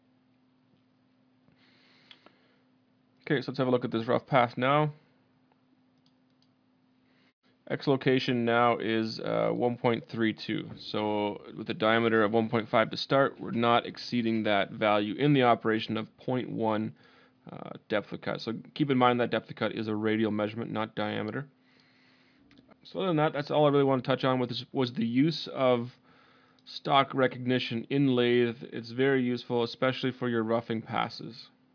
Okay, so let's have a look at this rough pass now. X location now is uh, 1.32. So with a diameter of 1.5 to start, we're not exceeding that value in the operation of 0.1 uh, depth of cut. So keep in mind that depth of cut is a radial measurement, not diameter. So other than that, that's all I really want to touch on with this was the use of stock recognition in lathe. It's very useful, especially for your roughing passes.